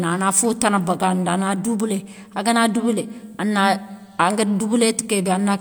a na fo tana bangandi ana doublé, a gana doublé ana agada doublé ti kébé ana